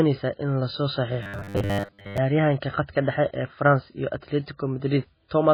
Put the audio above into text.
dooneysa inay lasoo saxiixato ciyaaryahanka khadka dhexe ee France iyo Atletico Madrid Thomas